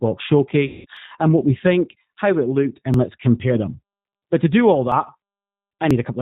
Showcase and what we think, how it looked, and let's compare them. But to do all that, I need a couple